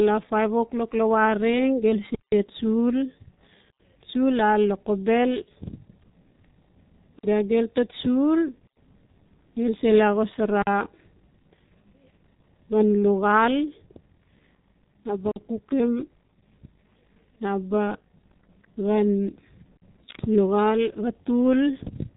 sela five o'clock lawareng gelse tsul tsul la lokobel sela gelu ta tsul gelse laa xosara xan luxal iaa ba kukim ia ba ba xan luxal xatul